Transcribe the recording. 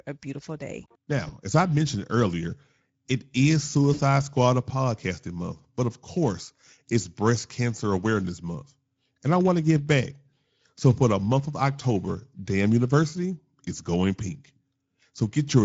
a beautiful day. Now, as I mentioned earlier, it is Suicide Squad a podcasting month, but of course, it's Breast Cancer Awareness Month. And I want to give back. So for the month of October, Damn University is going pink. So get your